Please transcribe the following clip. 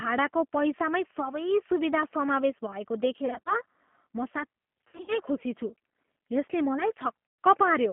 भाडाको पैसामै सबै सुविधा समावेश भएको देखेर त म साँच्चै नै खुसी छु। यसले मलाई छक्क पाऱ्यो!